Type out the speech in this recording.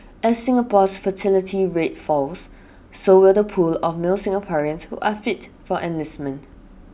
as Singapore's fertility rate falls so will the pool of male Singaporeans who are fit for enlistment